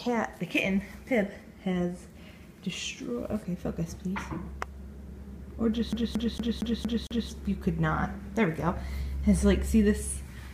cat, the kitten, Pibb, has destroyed, okay, focus please. Or just, you could not, there we go. Has like, see this